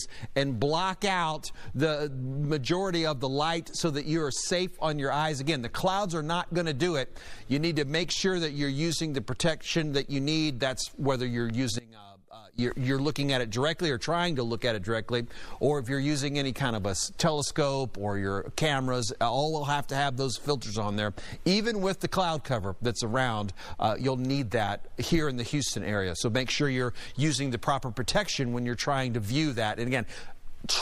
and block out the majority of the light so that you are safe on your eyes. Again, the clouds are not going to do it. You need to make sure that you're using the protection that you need. That's whether you're using, uh, uh, you're, you're looking at it directly or trying to look at it directly, or if you're using any kind of a telescope or your cameras, all will have to have those filters on there. Even with the cloud cover that's around, uh, you'll need that here in the Houston area. So make sure you're using the proper protection when you're trying to view that. And again,